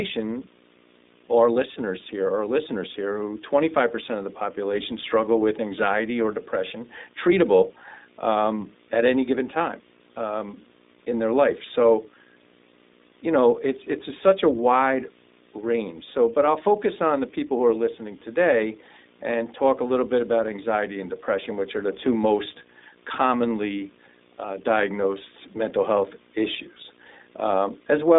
population, or listeners here, or listeners here, who 25% of the population struggle with anxiety or depression, treatable um, at any given time um, in their life. So, you know, it's it's a, such a wide range. So, but I'll focus on the people who are listening today and talk a little bit about anxiety and depression, which are the two most commonly uh, diagnosed mental health issues, um, as well